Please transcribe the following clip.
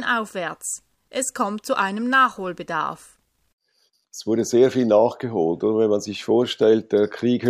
aufwärts. Es kommt zu einem Nachholbedarf. Es wurde sehr viel nachgeholt, oder? wenn man sich vorstellt, der Krieg